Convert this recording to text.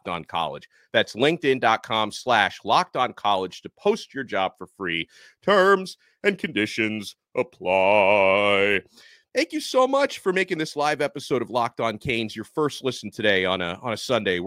on college. That's LinkedIn.com slash locked on college to post your job for free. Terms and conditions apply. Thank you so much for making this live episode of Locked On Canes your first listen today on a on a Sunday.